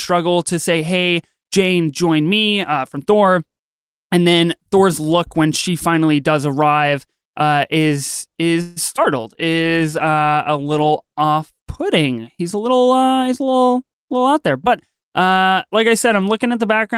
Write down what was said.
struggle to say, hey, Jane, join me uh, from Thor. And then Thor's look when she finally does arrive uh, is is startled, is uh, a little off-putting. He's a little uh, he's a little little out there. But uh, like I said, I'm looking at the background